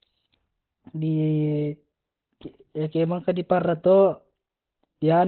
eke mangka diparra to di